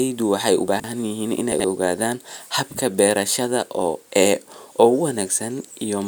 waxay u baahan yihiin inay ogaadaan hababka beerashada ee ugu wanaagsan iyo